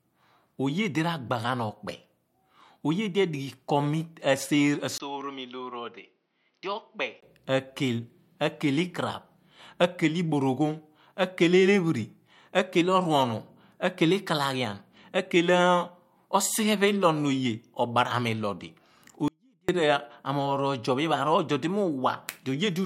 oye di ral gba gahn okpe oye di adeghi asoroomi loor odi di okpe akel akel ikaraph, akel iboroghom akel elephiri akel oruohnu, akel ikalaghian akel osighe ilo onon oye obaram ilo odi oye amoogh rọọzo pho iphen, iphen aroozo di mi u/wa di oye di